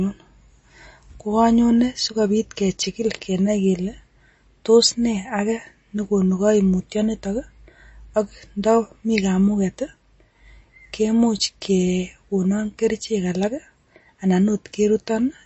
ko konyone sikobit kechikil kenai kele tos nee ake nekonu koimutyo niton nii ak ndomii kamuget tii kemuch kekonon kerichek alak anan okot keruton